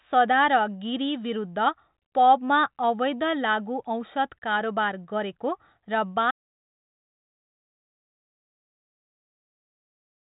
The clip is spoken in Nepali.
सदा र गिरी विरुद्ध पबमा अवैध लागुऔषध कारोबार गरेको र